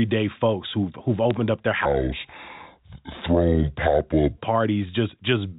folks who've who've opened up their house, thrown pop up parties, just just